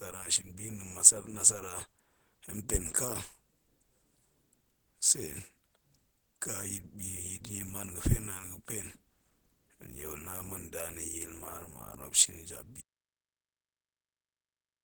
shin bi na̱ nasara pen ka sen ka yit die ga̱fe naan ga̱ga̱ pen, hen yol na ma̱ nda na̱ i, yil mar mar, mur shin jap bi